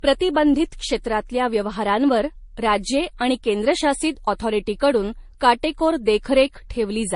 प्रतिबंधित क्षेत्रातल्या व्यवहारांवर राज्ये आणि केंद्र शासित ऑथॉरिटी कडून काटेकोर देखरेख ठेवली